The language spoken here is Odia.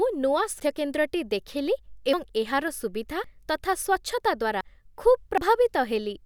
ନୂଆ ସ୍ୱାସ୍ଥ୍ୟ କେନ୍ଦ୍ରଟି ଦେଖିଲି ଏବଂ ଏହାର ସୁବିଧା ତଥା ସ୍ୱଚ୍ଛତା ଦ୍ୱାରା ଖୁବ୍ ପ୍ରଭାବିତ ହେଲି।